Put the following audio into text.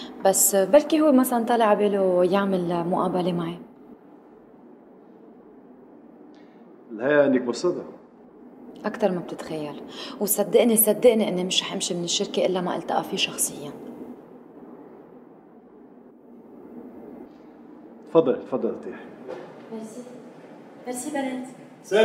بس بلكي هو مثلا طالع باله يعمل مقابله معي الهي انك مصدق اكثر ما بتتخيل وصدقني صدقني اني مش رح امشي من الشركه الا ما التقى فيه شخصيا تفضل تفضل ارتاح ميرسي ميرسي بنات